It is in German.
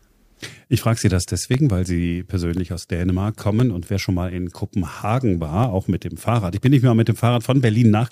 Ich frage Sie das deswegen, weil Sie persönlich aus Dänemark kommen und wer schon mal in Kopenhagen war, auch mit dem Fahrrad. Ich bin nicht mal mit dem Fahrrad von Berlin nach